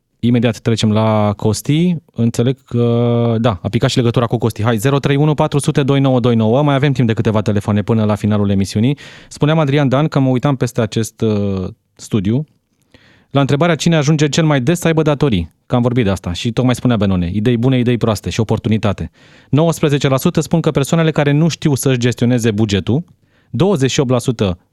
Imediat trecem la Costi. Înțeleg că, da, a picat și legătura cu Costi. Hai, 031 400 2929. Mai avem timp de câteva telefoane până la finalul emisiunii. Spuneam Adrian Dan că mă uitam peste acest uh, studiu. La întrebarea cine ajunge cel mai des să aibă datorii. Că am vorbit de asta și tocmai spunea Benone. Idei bune, idei proaste și oportunitate. 19% spun că persoanele care nu știu să-și gestioneze bugetul, 28%